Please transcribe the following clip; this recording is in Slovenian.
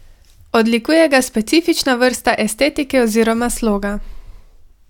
Odlikuje ga specifična vrsta estetike oziroma sloga.